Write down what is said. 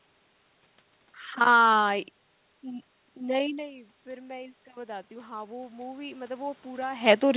हाँ न- नहीं नहीं फिर मैं इसका बताती हूँ हाँ वो मूवी मतलब वो पूरा है तो रियल